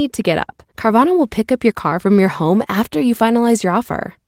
to get up. Carvana will pick up your car from your home after you finalize your offer.